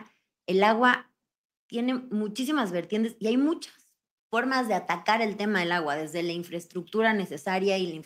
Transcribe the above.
el agua tiene muchísimas vertientes y hay muchas formas de atacar el tema del agua, desde la infraestructura necesaria y la